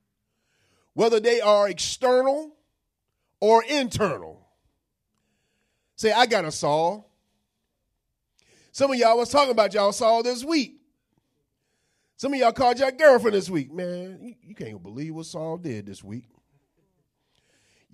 whether they are external or internal. Say, I got a Saul. Some of y'all was talking about y'all Saul this week. Some of y'all called your girlfriend this week. Man, you, you can't believe what Saul did this week.